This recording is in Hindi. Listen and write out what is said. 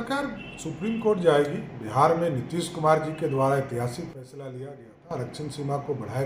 सरकार सुप्रीम कोर्ट जाएगी बिहार में नीतीश कुमार जी के द्वारा ऐतिहासिक फैसला लिया गया था आरक्षण सीमा को बढ़ाया